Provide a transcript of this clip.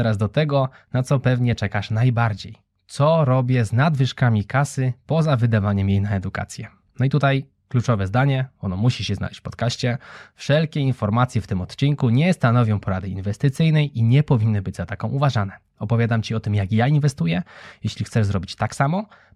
teraz do tego, na co pewnie czekasz najbardziej. Co robię z nadwyżkami kasy poza wydawaniem jej na edukację? No i tutaj Kluczowe zdanie, ono musi się znaleźć w podcaście. Wszelkie informacje w tym odcinku nie stanowią porady inwestycyjnej i nie powinny być za taką uważane. Opowiadam Ci o tym, jak ja inwestuję. Jeśli chcesz zrobić tak samo,